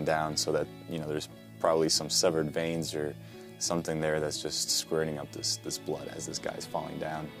down so that, you know, there's probably some severed veins or something there that's just squirting up this, this blood as this guy's falling down.